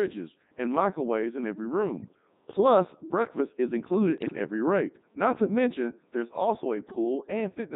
fridges, and microwaves in every room. Plus, breakfast is included in every rate. Not to mention, there's also a pool and fitness